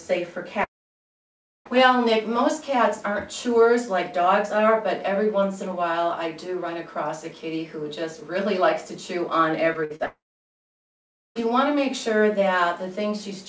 safe for cats? Well, Nick, most cats aren't chewers like dogs are, but every once in a while I do run across a kitty who just really likes to chew on everything. you want to make sure that the things she's